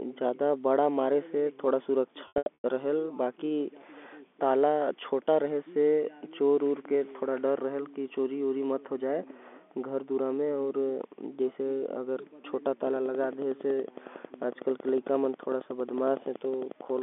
मन बड़का लगाथे। काबर की छोटा ताला म चोरी के डर होथे। हमर कति तो लइका मन भी छोटा ताला तोड़ देथे। अउ समान चुरा लेथे। एहि बर बड़का ताला लगाना ज्यादा